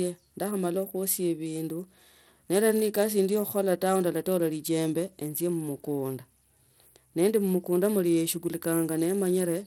ndakhamala khuesia pindu nerali nekasi indi ya khakhola tawe ndalatola ujembe enjie mumj kunda nendi mumukunda ilya neshughulikanga nimanyine